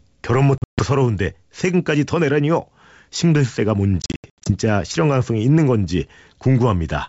결혼 못한 것도 서러운데 세금까지 더 내라니요? 싱글세가 뭔지, 진짜 실현 가능성이 있는 건지 궁금합니다.